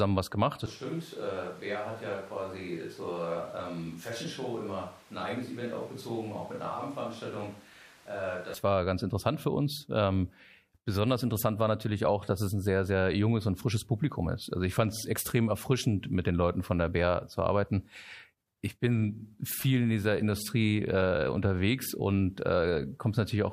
was gemacht, das stimmt. Äh, Bär hat ja quasi zur ähm, Fashion Show immer ein eigenes Event aufgezogen, auch mit einer Abendveranstaltung. Äh, das war ganz interessant für uns. Ähm, Besonders interessant war natürlich auch, dass es ein sehr, sehr junges und frisches Publikum ist. Also ich fand es extrem erfrischend, mit den Leuten von der Bär zu arbeiten. Ich bin viel in dieser Industrie äh, unterwegs und äh, kommst natürlich auch